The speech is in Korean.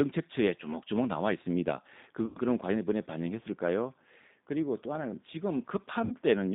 정책처에 조목조목 나와 있습니다. 그걸 그럼 과연 이번에 반영했을까요? 그리고 또 하나 는 지금 급한 때는요.